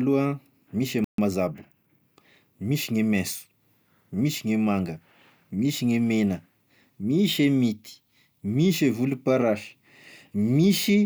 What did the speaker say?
aloha: misy e mazabo, misy gne menso, misy gne manga, misy gne mena, misy e mity, misy e voloparasy, misy